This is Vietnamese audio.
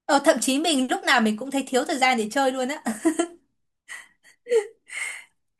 ờ thậm chí mình lúc nào mình cũng thấy thiếu thời gian để chơi luôn á